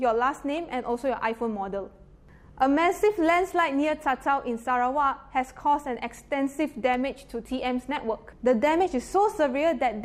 your last name and also your iPhone model. A massive landslide near Tatau in Sarawak has caused an extensive damage to TM's network. The damage is so severe that